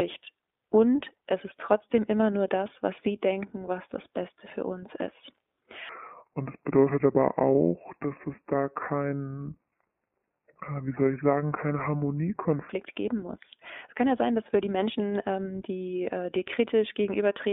Absicht. Und es ist trotzdem immer nur das, was sie denken, was das Beste für uns ist. Und es bedeutet aber auch, dass es da keinen, äh, wie soll ich sagen, keinen Harmoniekonflikt geben muss. Es kann ja sein, dass für die Menschen, ähm, die äh, dir kritisch gegenübertreten